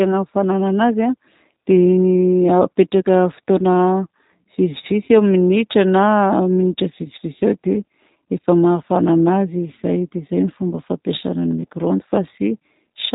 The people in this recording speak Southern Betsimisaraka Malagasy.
hagnafàgnana anazy. Dia iny aapetraka fotoana vitsivitsy eo minitra na minitra vitsivitsy eo dia efa mahafàna anazy izay. Dia izay no fomba fampiasana ny micro-ondes fa tsy